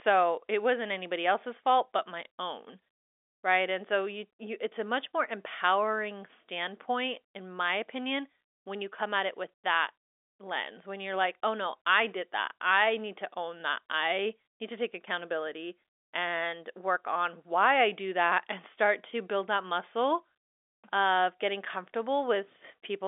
So it wasn't anybody else's fault but my own. Right. And so you, you it's a much more empowering standpoint, in my opinion, when you come at it with that lens, when you're like, oh no, I did that. I need to own that. I need to take accountability and work on why I do that and start to build that muscle of getting comfortable with people